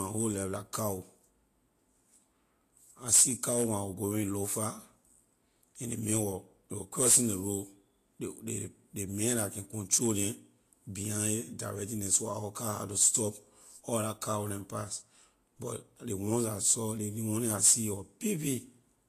whole life la cow, I see cow when I was going lofa and ley man wor crossing ley road ley ley ley man la can control neh behind a directing neh so our car have to stop all la cow neh pass but ley once that I saw ley one neh I see was big big